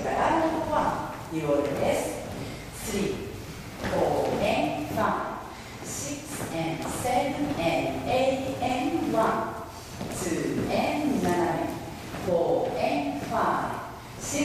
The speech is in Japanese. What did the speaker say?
からここはいうオールです。3、4 and 5、6 and 7 and 8 and 1、2 and 9、4 and 5、6